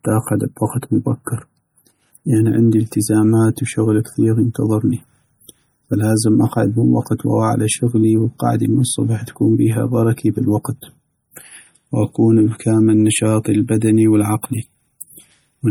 اقعد بوقت مبكر ، لأن عندي التزامات وشغل كثيغ ينتظرني ، فلازم اقعد من وقت واغوح على شغلي ، والقعدي من الصبح تكون بيها بركي بالوقت ، واكون بكامل نشاطي البدني والعقلي ،